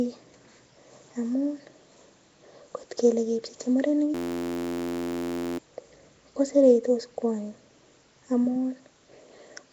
amun kotkele kepchechi murenik ko seretos kwonyik amu